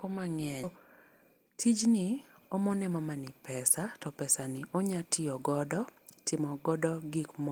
ma ngeny. tyijni omo ne mama ni pesa to pesa ni onyalo tiyo godo timo go gik